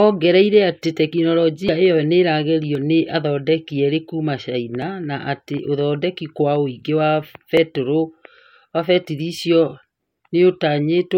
Ongereire atĩ tekinolojia ĩyo nĩĩragerio nĩ athodeki erĩ kuma China na atĩ ũthodeki kwa ũingĩ wa betri icio nĩũtanyĩtwo